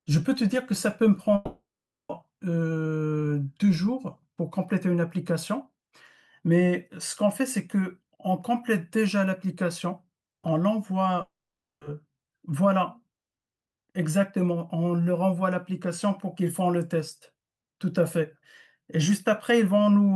Je peux te dire que ça peut me prendre fois euh, deux jours pour compléter une application. Mais ce qu'on fait, c'est que on complète déjà l'application. On l'envoie. voilà, Exactement, on leur envoie l'application pour qu'ils font le test. Tout à fait. Et juste après, ils vont nous,